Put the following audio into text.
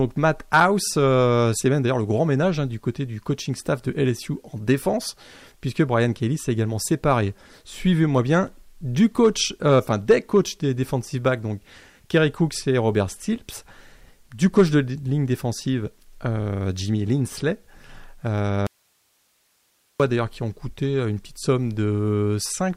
donc Matt House. Euh, c'est même d'ailleurs le grand ménage hein, du côté du coaching staff de LSU en défense, puisque Brian Kelly s'est également séparé. Suivez-moi bien, du coach, euh, enfin des coachs des defensive backs, donc Kerry Cooks et Robert Stilps, du coach de ligne défensive euh, Jimmy Linsley, euh, d'ailleurs qui ont coûté une petite somme de